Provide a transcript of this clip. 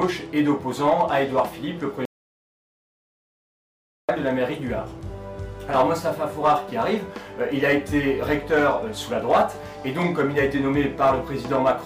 gauche et d'opposant à Édouard Philippe, le Premier de la mairie du Havre. Alors Mostafa Fourard qui arrive, euh, il a été recteur euh, sous la droite, et donc comme il a été nommé par le président Macron